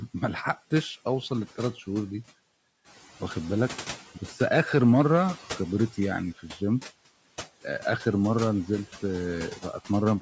ملحقتش اوصل للثلاث شهور دي واخد بالك بس اخر مرة خبرتي يعني في الجيم آه، اخر مرة نزلت آه، اتمرن